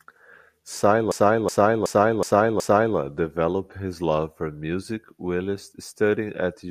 Sylla developed his love for music whilst studying at a